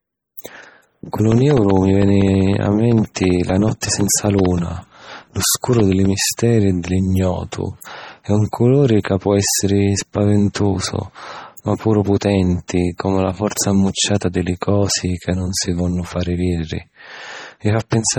Cu lu nìuru mi veni a menti la notti senza luna, lu scuru di li misteri e di l’ignotu. È un culuri ca po èssiri spavintusu ma puru putenti, comu la forza ammucciata di li cosi ca nun si vonnu fari vìdiri. Mi fa pinsari